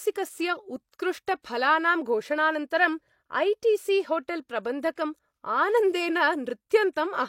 त्रैमासिकस्य उत्कृष्टफलानां घोषणानन्तरं I T C hotel प्रबन्धकं आनन्देन नृत्यन्तम्